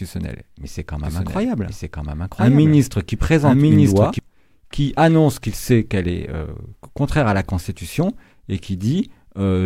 constitutionnel. Mais c'est quand même incroyable. Un ministre qui présente une loi, qui annonce qu'il sait qu'elle est euh, contraire à la Constitution, et qui dit, euh,